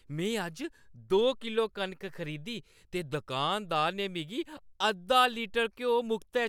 मैं अज्ज दो किलो कनक खरीदी ते दुकानदार ने मिगी अद्धा लीटर घ्यो मुख्तै